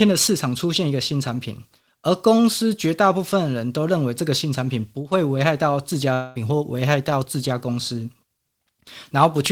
天的市场出现一个新产品，而公司绝大部分人都认为这个新产品不会危害到自家品或危害到自家公司，然后不去